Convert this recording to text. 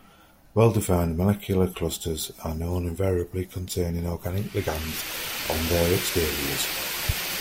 Well-defined, molecular clusters are known, invariably containing organic ligands on their exteriors.